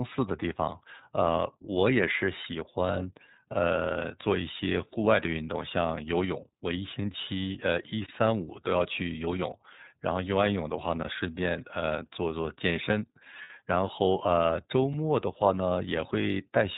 似的地方。呃，我也是喜欢呃做一些户外的运动，像游泳。我一星期呃一三五都要去游泳，然后游完泳的话呢，顺便呃做做健身。然后呃周末的话呢，也会带小